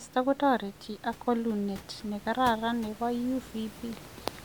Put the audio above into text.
ko toreti ,ak walunet ne kararan nebo UVB.